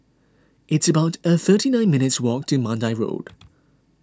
it's about a thirty nine minutes' walk to Mandai Road